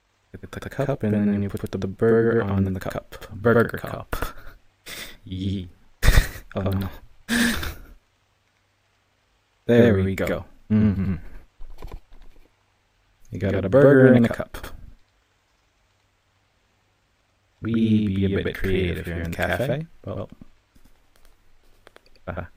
Get the cup, and then you put the burger on the cup. Burger cup. Yee. oh no. there we go. Mm hmm You got a burger in a cup. We be a bit creative here in the cafe. Well. Ah.